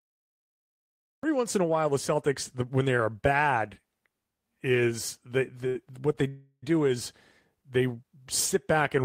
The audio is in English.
earlier. Every once in a while, the Celtics, the, when they are bad, is they, the, what they do is they sit back and